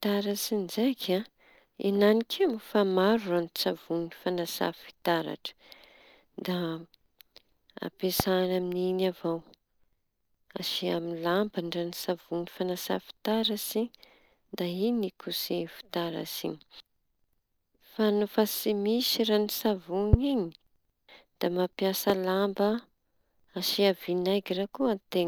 fitaratsy ndraiky an enanik'io efa maro ranontsavoñy fañasa fitaratry. Da ampiasa amy iñy avao asia amy lamba ny ranontsavoñy fañasa fitaratsy. Da iñy no hikosehy fitaratsy iñy fa nofa tsy misy ranontsavoñy iñy da mampiasa lamba asia viñegry koa an-teña